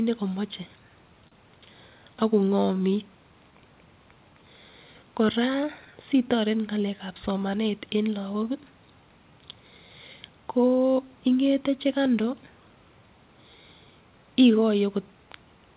nekomoche ak kongomit kora sitoret ngalekap somanet en lagoki ingete chekando ikoi akot